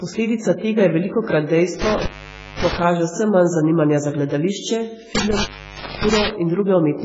Posledica tega je velikokrat dejstvo, kaže vse manj zanimanja za gledališče, in druge